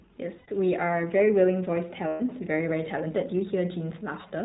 yes we are very willing voice talents very very talented do you hear jean's laughter